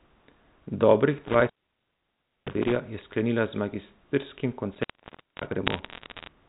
Dobrih je sklenila z magistrskim Zagrebu.